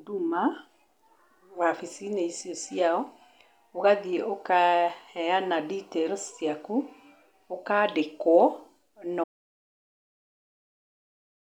Huduma wabici-inĩ icio ciao, ũgathiĩ ũkaheana details ciaku ũkandĩkwo na